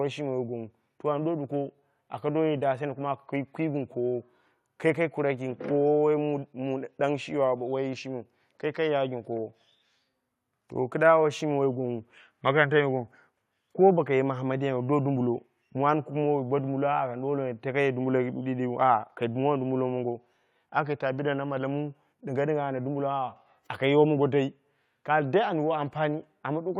woishim woi gwangnghu, to an do ɗuko aka do ye da nasani kuma aka kwi gɨn koowo, kai kai kura ɣin koowa woi mu mu ɗang shi yiwau woiyi shimiu kai ka ya gɨn koowo to kidda woiyi shimi woi gwang nghu. Makarantaime bo ko boko ye ma mahammadiya bo wun do dumbula, mu wani kumbu mowo bo dumbulo aka take ye dumbulo ɗiɗiu aa aka bide namallumu ɗɨnga ɗɨnga ana dumbulo aa aka ye womongo dai kai al dai an yiwo ampani amma ɗuko